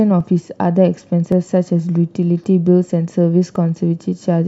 of his other expenses such as utility bills and service and conservancy charges